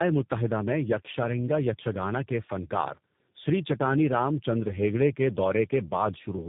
متحدہ میں یکشارنگا یکشگانا کے فنکار سری چٹانی رام چندر ہیگڈے کے دورے کے بعد شروع